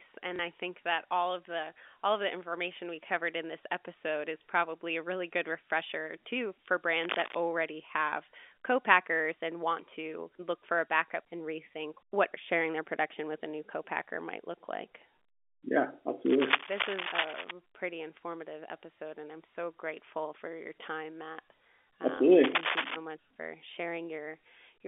and I think that all of the all of the information we covered in this episode is probably a really good refresher too for brands that already have co-packers and want to look for a backup and rethink what sharing their production with a new co-packer might look like. Yeah, absolutely. This is a pretty informative episode, and I'm so grateful for your time, Matt. Um, Absolutely. Thank you so much for sharing your your